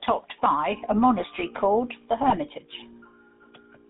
topped by a monastery called "The Hermitage".